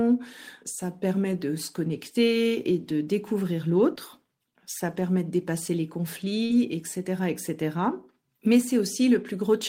ça permet de se connecter et de découvrir l'autre, ça permet de dépasser les conflits, etc., etc. Mais c'est aussi le plus gros